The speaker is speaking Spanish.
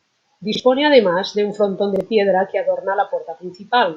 Dispone además de un frontón de piedra que adorna la puerta principal.